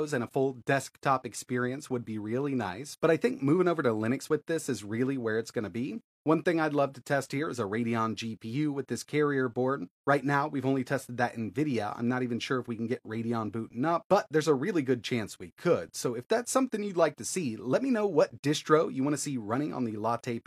and a full desktop experience would be really nice. But I think moving over to Linux with this is really where it's going to be. One thing I'd love to test here is a Radeon GPU with this carrier board. Right now, we've only tested that NVIDIA. I'm not even sure if we can get Radeon booting up, but there's a really good chance we could. So if that's something you'd like to see, let me know what distro you want to see running on the Latte